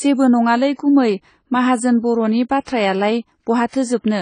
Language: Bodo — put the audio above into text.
जेबो नङालै गुमै माहाजोन बर'नि बाथ्रायालाय बहाथो जोबनो.